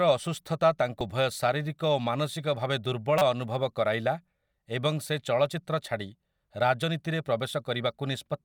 ଅସୁସ୍ଥତା ତାଙ୍କୁ ଉଭୟ ଶାରୀରିକ ଓ ମାନସିକ ଭାବେ ଦୁର୍ବଳ ଅନୁଭବ କରାଇଲା ଏବଂ ସେ ଚଳଚ୍ଚିତ୍ର ଛାଡ଼ି ରାଜନୀତିରେ ପ୍ରବେଶ କରିବାକୁ ନିଷ୍ପତ୍ତି